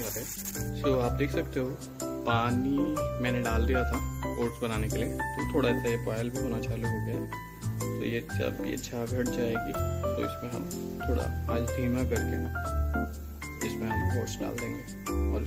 मिलाते हैं सो आप देख सकते हो पानी मैंने डाल दिया था ओट्स बनाने के लिए तो थोड़ा सा ये पॉयल भी होना चालू हो गया तो ये जब ये छा अच्छा घट जाएगी तो इसमें हम थोड़ा आज धीमा करके इसमें हम ओट्स डाल देंगे और